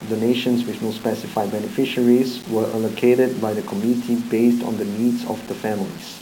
donations with no specified beneficiaries were allocated by the committee based on the needs of the families